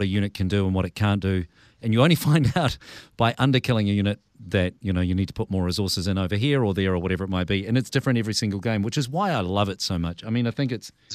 a unit can do and what it can't do, and you only find out by underkilling a unit that you know you need to put more resources in over here or there or whatever it might be. And it's different every single game, which is why I love it so much. I mean, I think it's this